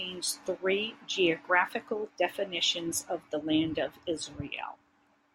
three geographical definitions of the Land of Israel.